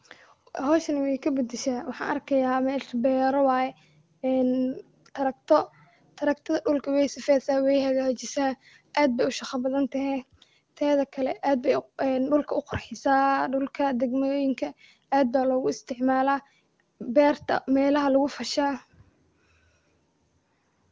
Howshan way kabadasha, waxan arkiya, mesha beero waye en trakto, traktada dhulka way sifeysa way hagajisaa aad bay ushaqa badan tehe, tedikale aad bay dhulka uqur xisaa, dhulka degmayoyinka aad ba logu isticmaala, beerta melaha lugu fashaa.